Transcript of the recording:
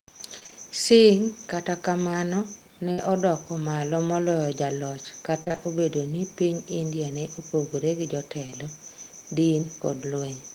Singh, kata kamano, ne odoko malo moloyo jaloch Kata obedo ni piny India ne opogore gi jotelo, din kod lweny.